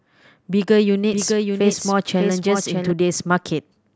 bigger units face more challenges in today's market